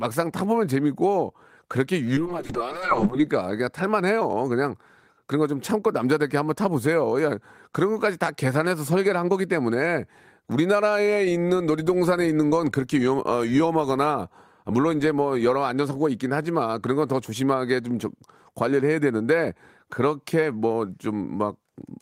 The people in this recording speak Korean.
막상 타보면 재밌고 그렇게 위험하지도 않아요. 보니까 그냥 탈만해요. 그냥 그런 거 좀 참고 남자들께 한번 타보세요. 야, 그런 것까지 다 계산해서 설계를 한 거기 때문에 우리나라에 있는 놀이동산에 있는 건 그렇게 위험, 어, 위험하거나 물론 이제 뭐 여러 안전사고가 있긴 하지만 그런 건 더 조심하게 좀 저, 관리를 해야 되는데 그렇게 뭐 좀 막